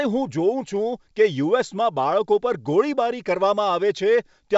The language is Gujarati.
હું જોઉં છું કે યુ.એસ.માં બાળકો પર ગોળીબારી કરવામાં આવે છે,